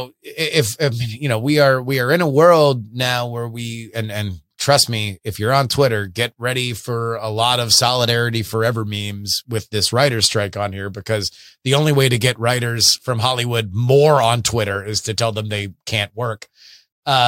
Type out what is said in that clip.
if, if you know, we are we are in a world now where we and and trust me, if you're on Twitter, get ready for a lot of solidarity forever memes with this writer's strike on here because the only way to get writers from Hollywood more on Twitter is to tell them they can't work. Uh,